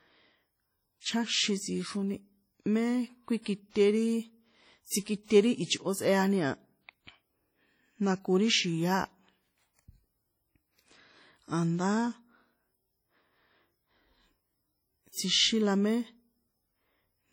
chjáxin tsixroni, mé kuíkite ri tsikite ri ichꞌo tsꞌeani a, na ko ri xi̱a, a̱ndá tsjixin la mé,